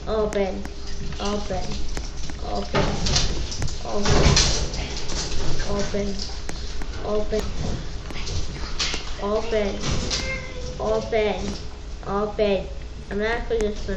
Open. Open. Open open, open, open, open, open, open. I'm not going to spend